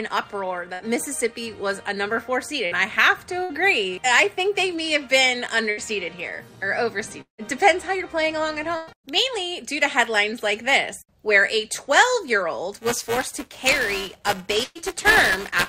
an uproar that Mississippi was a number four seed, and I have to agree. I think they may have been underseeded here, or overseeded. It depends how you're playing along at home. Mainly due to headlines like this where a 12 year old was forced to carry a baby to term after